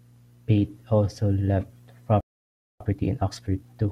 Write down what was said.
Pate also left property in Oxford to